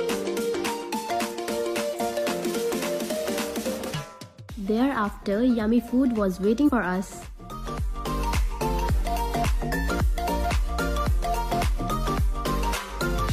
Thereafter, yummy food was waiting for us.